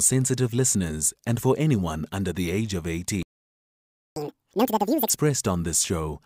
sensitive listeners and for anyone under the age of 18. Note that the views expressed on this show